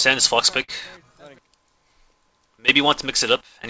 this Fox pick maybe you want to mix it up, and